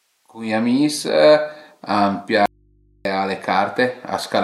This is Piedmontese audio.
Cun i amis an pias a le carte, a scala